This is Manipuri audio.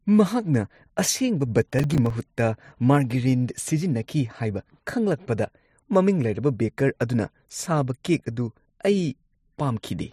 ꯃꯍꯥꯛꯅ ꯑꯁꯦꯡꯕ ꯕꯠꯇꯔꯒꯤ ꯃꯍꯨꯠꯇ ꯃꯥꯔꯒꯔꯤꯟ ꯁꯤꯖꯤꯟꯅꯈꯤ ꯍꯥꯏꯕ ꯈꯪꯂꯛꯄꯗ ꯃꯃꯤꯡ ꯂꯩꯔꯕ ꯕꯦꯀꯔ ꯑꯗꯨꯅ ꯁꯥꯕ ꯀꯦꯛ ꯑꯗꯨ ꯑꯩ ꯄꯥꯝꯈꯤꯗꯦ꯫